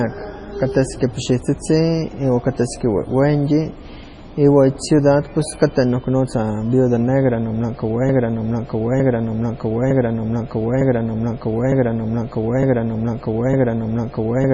kateh siki pixihtzitzin, iwa kateh siki wehwenyi, iwa ich ciudad kateh noh kinotza viuda negra, nonanka weyi,